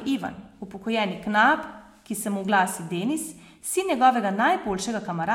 Ivan, upokojeni knap, ki se mu oglasi Denis, sin njegovega najboljšega